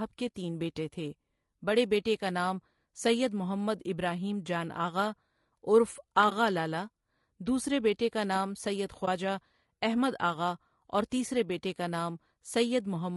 کے تین بیٹے تھے، بڑے بیٹے کا نام سید محمد ابراھیم جان آغاؒ عرف آغا لالا، دوسرے بیٹے کا نام سید خواجہ احمد آغاؒ اور تیسرے بیٹے کا نام سید محمد